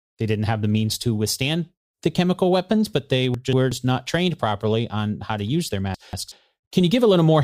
they didn't have the means to withstand the chemical weapons, but they were just not trained properly on how to use their masks. Can you give a little more